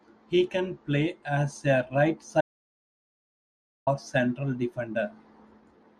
He can play as a right-sided or central defender.